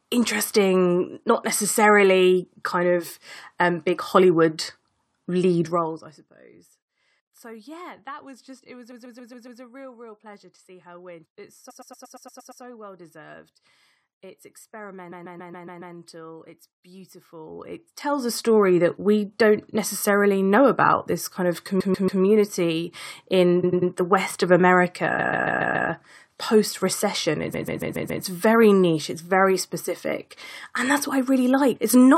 interesting, not necessarily kind of um, big Hollywood lead roles, I suppose. So, yeah, that was just, it was a real, real pleasure to see her win. It's so well deserved. It's experimental, it's beautiful, it tells a story that we don't necessarily know about this kind of community in the west of America post recession. It's very niche, it's very specific. And that's what I really like. It's not